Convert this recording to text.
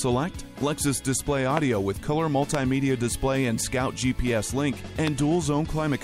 Select, Lexus Display Audio with color multimedia display and Scout GPS link, and dual zone climate